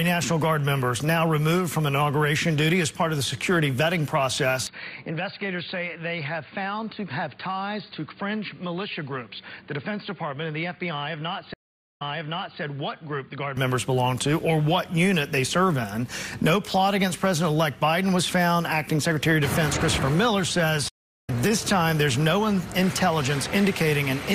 National Guard members now removed from inauguration duty as part of the security vetting process. Investigators say they have found to have ties to fringe militia groups. The Defense Department and the FBI have not said what group the Guard members belong to or what unit they serve in. No plot against President-elect Biden was found. Acting Secretary of Defense Christopher Miller says at this time there's no intelligence indicating an